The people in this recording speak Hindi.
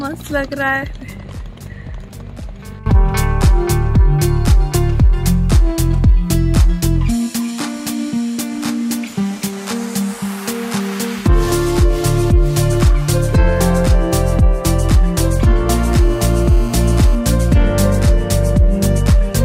मस्त लग रहा है